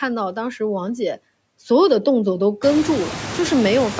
看到当时王姐所有的动作都跟住了，就是没有发